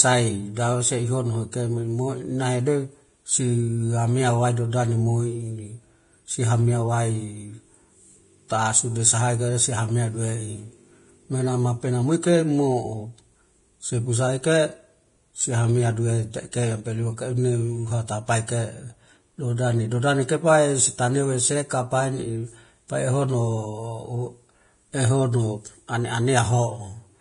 sai dawesi ihonu hike moimoi naide si hamea wai dodane moi si hamea wai tasidusahai gawese hamea duwei, menama penamuike mo'o, sepusahike sihamea duwe teke yanpelu ke une uhatapaike'e dodane dodane ke pai sotabewil seka paini pai ihono ehono ane anea ho'o,